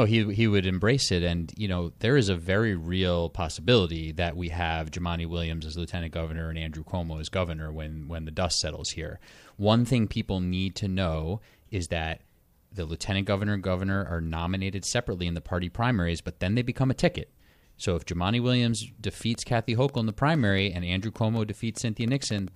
he he would embrace it, and you know there is a very real possibility that we have Jumaane Williams as lieutenant governor and Andrew Cuomo as governor when when the dust settles here. One thing people need to know is that the lieutenant governor and governor are nominated separately in the party primaries, but then they become a ticket. So if Jumaane Williams defeats Kathy Hochul in the primary and Andrew Cuomo defeats Cynthia Nixon,